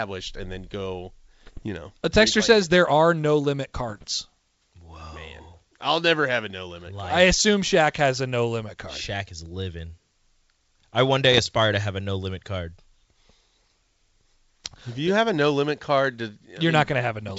and then go you know. A texter says there are no limit cards. Whoa. Man. I'll never have a no limit Life. card. I assume Shaq has a no limit card. Shaq is living. I one day aspire to have a no limit card. If you have a no limit card, to, you're mean, not going to have a no.